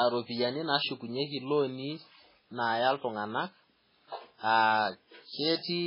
ropiyani nashukunyeki liani naya ltunganak